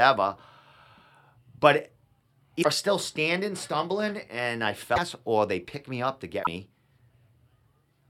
whatever. But was still standing, stumbling, and I fell overpass, or they picked me up to get me